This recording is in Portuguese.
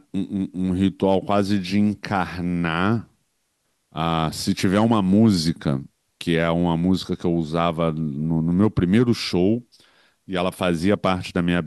um, um- um ritual quase de encarnar. Ah, se tiver uma música, que é uma música que eu usava no, no meu primeiro show, e ela fazia parte da minha